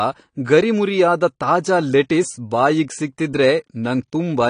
ಗರಿಮುರಿಯಾದ ತಾಜಾ ಲೆಟಿಸ್ ಬಾಯಿಗ್ ಸಿಗ್ತಿದ್ರೆ ನಂಗ್ ತುಂಬಾನೇ